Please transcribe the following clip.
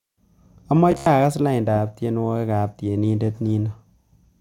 Amache agas laindab tyenwogikab tyenindet nino